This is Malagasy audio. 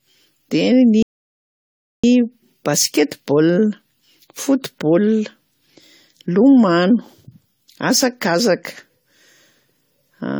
de ny basketball, football, lomano, hazakazaka,